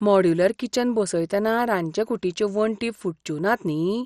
Modular kitchen बसयतना रांदचे कुटीच्यो वण्टी फुटच्यो नात न्ही?